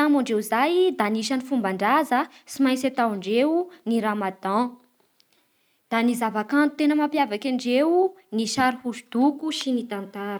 silamo andreo zay da anisan'ny fomban-draza tsy maintsy ataondreo ny ramadan. Da ny zava-kanto tena mampiavaky andreo ny sary hosodoko sy ny tantara